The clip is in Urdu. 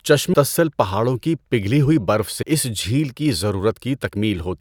چشموں متصل پہاڑوں کی پگھلی ہوئی برف سے اس جھیل کی ضرورت کی تکمیل ہوتی